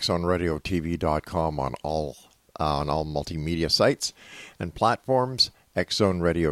xzoneradiotv.com on all, uh, on all multimedia sites and platforms, X Zone Radio